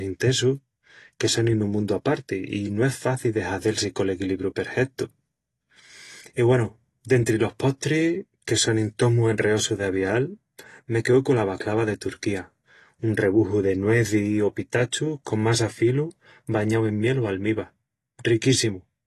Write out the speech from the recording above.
intesus, que sonin un mundu aparti i no es faci de hazel-si col equilibru perhetu. I güenu, dentri los postris, que sonin tós mu enreosus d'avial, me queu cola baklava de Turquía, un rebuju de nuezis o pitachus con massa filu bañau en miel o almiba. Riquíssimu!